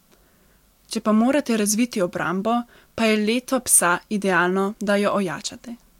Če pa morate razviti obrambo, pa je leto psa idealno, da jo ojačate.